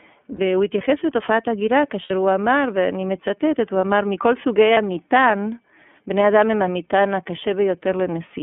והוא התייחס לתופעת הגירה כאשר הוא אמר, ואני מצטטת, הוא אמר, מכל סוגי המטען, בני אדם הם המטען הקשה ביותר לנסיעה.